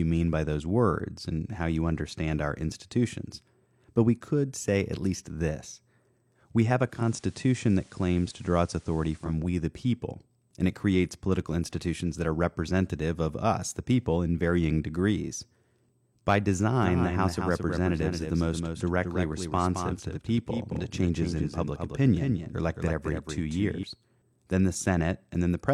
mean by those words and how you understand our institutions. But we could say at least this We have a constitution that claims to draw its authority from we the people, and it creates political institutions that are representative of us, the people, in varying degrees. By design, the House of Representatives is the most directly responsive to the people, to changes in public opinion. They're elected every two years. Then the Senate, and then the